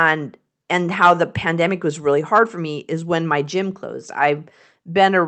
and and how the pandemic was really hard for me is when my gym closed. I've been a